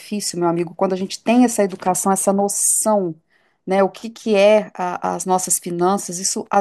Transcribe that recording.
benefício, meu amigo, quando a gente tem essa educação, essa noção, né, o que que é a- as nossas finanças, isso às